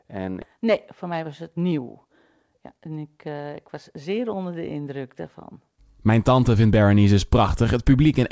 En jij Nee, voor mij was het nieuw. Ja, en ik, ik was zeer onder de indruk daarvan. Mijn tante vindt Berenice dus prachtig. Het publiek in